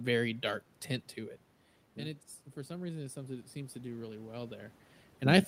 very dark tint to it yeah. and it's for some reason it seems to do really well there and i mm.